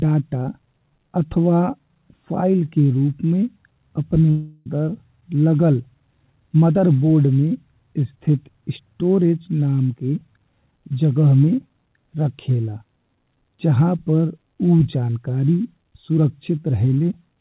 Data अथवा file के रूप में अपने अंदर लगल। मदर बोर्ड में स्थित स्टोरेज नाम के जगह में रखेला जहाँ पर ऊ जानकारी सुरक्षित रहेला